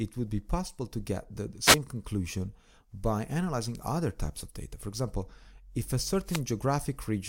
it would be possible to get the same conclusion by analyzing other types of data. For example, if a certain geographic